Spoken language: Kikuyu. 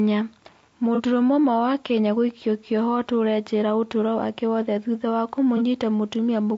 Mũndũrũme ũmwe wa Kenya gũikio kũohũo atũre njera ũtũũro wake wothe thũtha wa kũmũnyita mũtũmia